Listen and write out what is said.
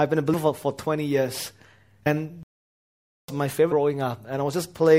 I've been a believer for, for 20 years. And my favorite growing up. And I was just playing